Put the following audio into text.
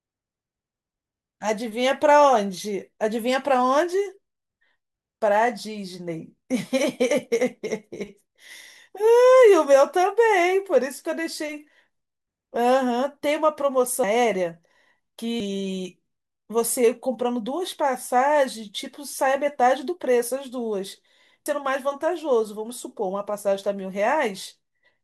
Adivinha pra onde? Adivinha pra onde? Pra Disney. E o meu também, por isso que eu deixei. Aham, Tem uma promoção aérea. que você comprando duas passagens, tipo, sai a metade do preço, as duas. sendo mais vantajoso. Vamos supor, uma passagem está mil reais,